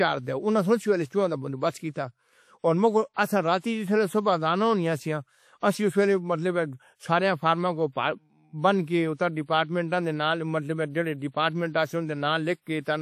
چار اُن سے بات کیتا اور رات بھی تھے صبح آنا ہونا۔ ایسی سویرے مطلب سارے فارم کو بن کے اُत्तर ڈیپارٹمنٹ کے نام مطلب ڈیپارٹمنٹ کے نام لکھ کے تان